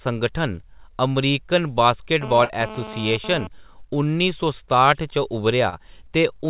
संगठन, American basketball association, उन्नी सौ सताह्ट च उब्भरेआ ते